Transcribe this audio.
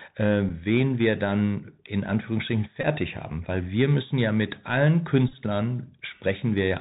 äh, wen wir dann in Anführungsstrichen fertig haben. Weil wir müssen ja mit allen Künstlern sprechen wir ja